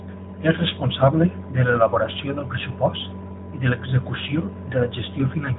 És responsable de l'elaboració del pressupost i de l'execució de la gestió